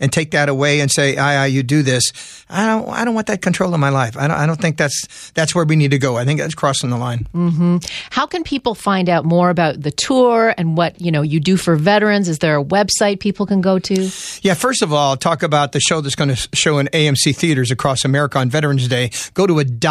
and take that away and say aye, aye you do this I don't I don't want that control in my life I don't, I don't think that's that's where we need to go I think that's crossing the line mm-hmm. how can people find out more about the tour and what you know you do for veterans is there a website people can go to yeah first of all talk about the show that's going to show in AMC theaters across America on Veterans Day go to adopt